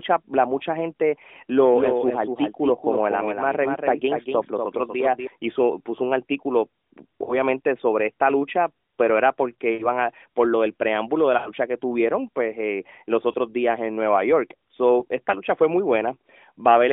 mucha, la mucha gente lo, en sus artículos, como en la misma revista GameStop, los otros días hizo, puso un artículo, obviamente, sobre esta lucha pero era porque iban a, por lo del preámbulo de la lucha que tuvieron, pues, eh, los otros días en Nueva York. So, esta lucha fue muy buena. Va a haber